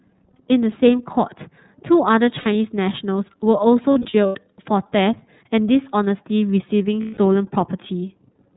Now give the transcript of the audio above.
in the same court two other Chinese nationals were also jailed for theft and dishonesty receiving stolen property